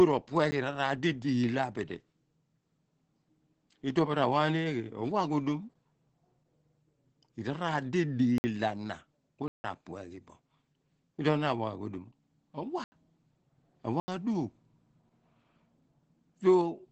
ro pue ghi raar di idighi ela bidi po ra wa ghan eeghe owah ghudum raaraa di idighi ila na kuna ra pueghi bo idio pho na ra wa ghudum? Owa̱ rowa ghan duugh